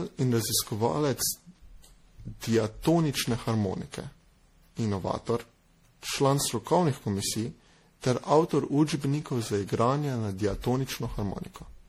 in raziskovalec diatonične harmonike, inovator, član strokovnih komisij ter avtor učbenikov za igranje na diatonično harmoniko.